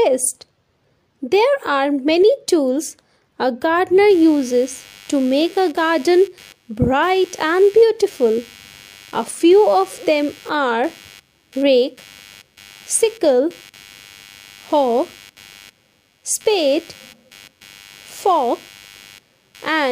pest. There are many tools a gardener uses to make a garden bright and beautiful. A few of them are rake, sickle, hoe, spade, fork, and